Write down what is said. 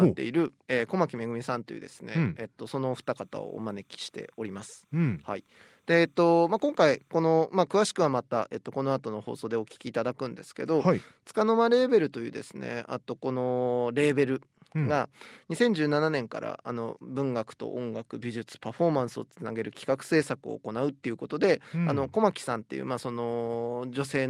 っている、えー、小牧めぐみさんというですね、うん、えっと、そのお二方をお招きしております。うん、はい。で、えっと、まあ、今回、この、まあ、詳しくはまた、えっと、この後の放送でお聞きいただくんですけど、はい、つかの間レーベルというですね、あとこのレーベル、が、うん、2017年からあの文学と音楽美術パフォーマンスをつなげる企画制作を行うっていうことで、うん、あの小牧さんっていう、まあ、その女性